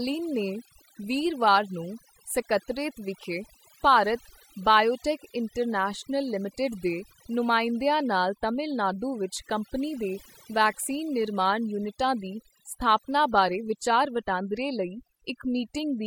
ਨੇ ਵੀਰਵਾਰ ਨੂੰ ਸਕੱਤਰੇਤ ਵਿਖੇ ਭਾਰਤ ਬਾਇਓਟੈਕ ਇੰਟਰਨੈਸ਼ਨਲ ਲਿਮਟਿਡ ਦੇ ਨੁਮਾਇੰਦਿਆਂ ਨਾਲ ਤਾਮਿਲ ਨਾਡੂ ਵਿੱਚ ਕੰਪਨੀ ਦੇ ਵੈਕਸੀਨ ਨਿਰਮਾਣ ਯੂਨਿਟਾਂ ਦੀ ਸਥਾਪਨਾ ਬਾਰੇ ਵਿਚਾਰ ਵਟਾਂਦਰੇ ਲਈ ਇੱਕ ਮੀਟਿੰਗ